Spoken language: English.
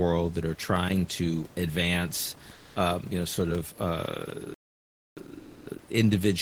world that are trying to advance, um, you know, sort of uh,